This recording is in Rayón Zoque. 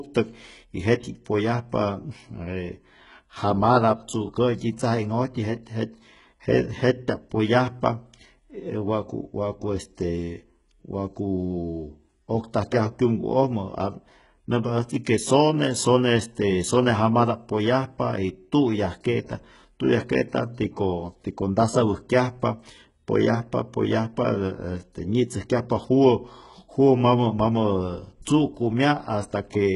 juktäk, y jetyji'k poyajpa je jamata'p, tzu'kä'tyi, tzaji'nhojtyi jet jet jete jet'tyap poyajpa, e wa'ku wa'ku estee wa'ku oktajkyaju kyumku'ojmä ap nämpa äjtzi que sone sone este sone jamata'p poyajpa y tu'yajke'ta, tu'yajke'ta tu'yajke'ta tiko tiko nta sapäjkyajpa, poyajpa poyajpa ä ä este nyitzäjkyajpa juwä juwä mamä mamä ntzukumya' asta que